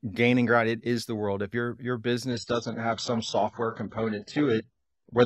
gaining ground. It is the world. If your your business doesn't have some software component to it, whether